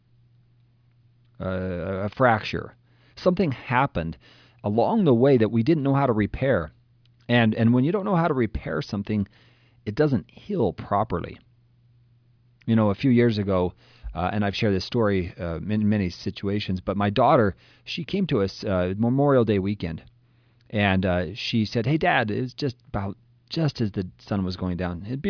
a fracture. Something happened along the way that we didn't know how to repair. And, and when you don't know how to repair something, it doesn't heal properly. You know, a few years ago, uh, and I've shared this story uh, in many situations, but my daughter, she came to us uh, Memorial Day weekend, and uh, she said, "Hey, Dad, it was just about just as the sun was going down, a